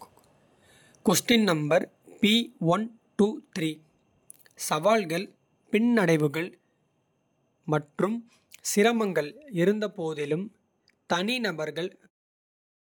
சவால்கள் பின்னடைவுகள் மற்றும் சிரமங்கள். இருந்தபோதிலும் தனிநபர்கள் கவனத்தையும்.